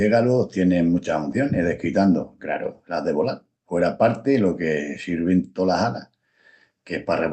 murciégalus tienin muchas huncionis, desquitandu, craru, las de volal. Hueraparti lo que sirvin tolas alas, qu'es pa